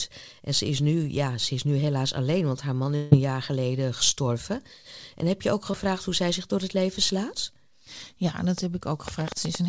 En ze is, nu, ja, ze is nu helaas alleen, want haar man een jaar geleden gestorven. En heb je ook gevraagd hoe zij zich door het leven slaat? Ja, dat heb ik ook gevraagd. Ze is een heel